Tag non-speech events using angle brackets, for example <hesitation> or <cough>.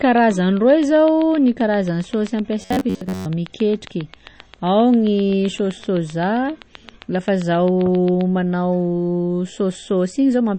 karazany roy zô ny karazany saosy ampiasaiko isaky zaho miketriky: ao gny saosy sôza, lafa zaho <hesitation> manao <hesitation> saosisaosy igny zô